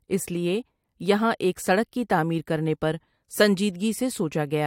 اس لیے یہاں ایک سڑک کی تعمیر کرنے پر سنجیدیگی سے سوچا گیا